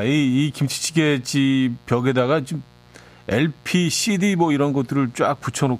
이, 이 김치찌개 집 벽에다가 좀 LP, CD 뭐 이런 것들을 쫙 붙여놓고